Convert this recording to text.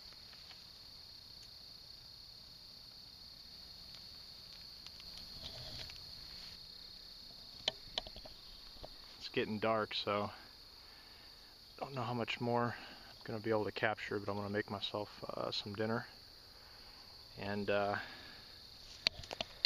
getting dark, so don't know how much more I'm going to be able to capture, but I'm going to make myself uh, some dinner. And uh,